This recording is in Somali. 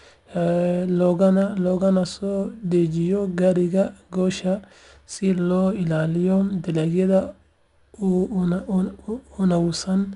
loogana soo dejiyo gaariga goosha si loo ilaaliyo dalagga unausan